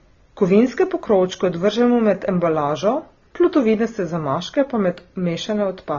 Kovinske pokrovčke odvržemo med embalažo, plutovinaste zamaške pa med mešane